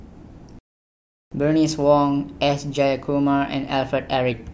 Bernice Wong S Jayakumar and Alfred Eric